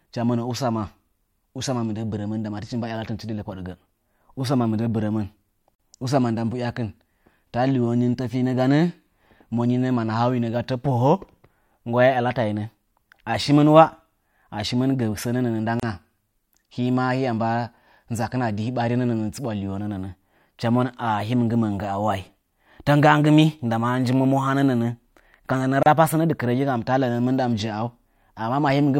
Hɨchə monə usəmə, usəmə mɨnɗə ɓɨrəmən usəmə nɗə mɓwyəkɨn tə lɨwo ɓrəmənɨɨ təfɨnə gənə monɨnə mə nəhəw nə gətə pohə monɨnə nggwə yələtəɨnə əshɨmɨn wəə əshɨmɨn gəmɨn sənə nɗə ngə hɨmə hɨyə mɓə nzəkɨn əɗɨ ɓərɨmənə tsɨɓwə lɨwonə, hɨɗɨə monə əl hɨm nggenəə nggəɨ wə tə nggwə nggɨmɨ nɗə mə hɨm njɨ mwəmo hənə nənənə. ko nɗənə təpə sənə ɗɨ kɨrəgɨ kəm tə lənən mɨnɗə mɨ jəɓru əmmə mə hɨm nggɨmə